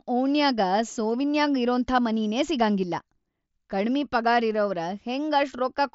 ಓಣ್ಯಾಗ ಸೋವಿನ್ಯಾಗ್ ಇರೋಂಥ ಮನೀನೇ ಸಿಗಂಗಿಲ್ಲಾ‌, ಕಡ್ಮಿ ಪಗಾರಿರವ್ರ್ ಹೆಂಗ್‌‌ ಅಷ್ಟ್ ರೊಕ್ಕ